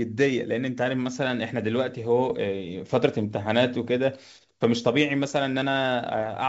والجديه لان انت عارف مثلا احنا دلوقتي هو إيه، فتره امتحانات وكده فمش طبيعي مثلا ان انا آه،